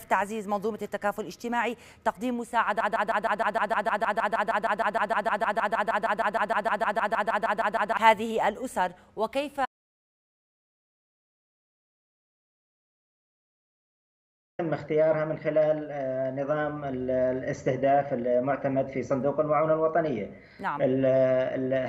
تعزيز منظومه التكافل الاجتماعي، تقديم مساعدات هذه الاسر وكيف يتم اختيارها من خلال آه، نظام الاستهداف المعتمد في صندوق المعونة الوطنية نعم. ال ال